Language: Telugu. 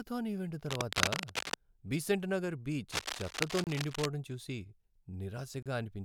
మారథాన్ ఈవెంట్ తర్వాత బిసెంట్ నగర్ బీచ్ చెత్తతో నిండిపోవడం చూసి నిరాశగా అనిపించింది.